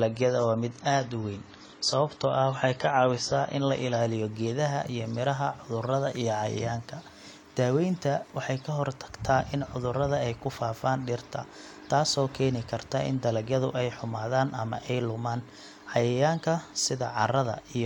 dalagyada waa mid aad u weyn, sababtoo ah waxay ka caawisaa in la ilaaliyo geedaha iyo miraha cudurrada iyo cayayaanka. Daaweynta waxay ka hortagtaa in cudurrada ay ku faafaan dhirta, taasoo keeni karta in dalagyadu ay xumaadaan ama ay lumaan. Cayayaanka, sida caarada iyo